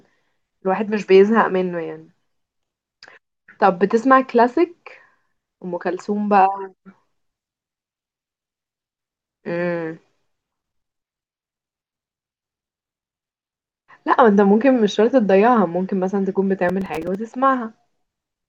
الواحد مش بيزهق منه يعني. طب بتسمع classic أم كلثوم بقى؟ إمم، لأ ما أنت ممكن مش شرط تضيّعها، ممكن مثلًا تكون بتعمل حاجة وتسمعها.